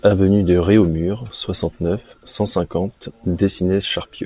avenue de Réaumur, soixante-neuf, cent cinquante, Décines-Charpieu